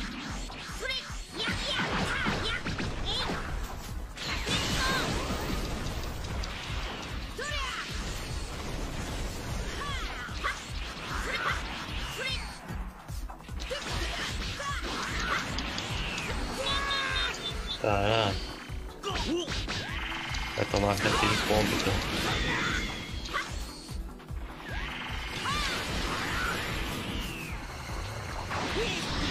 personagem daquele cômico.